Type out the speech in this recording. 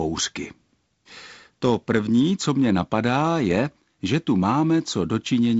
bouřky. To první, co mě napadá, je, že tu máme co dočinění